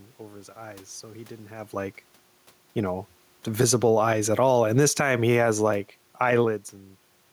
over his eyes. So he didn't have like, you know, visible eyes at all. And this time he has like eyelids and